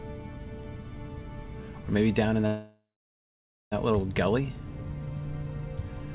Or maybe down in that little gully?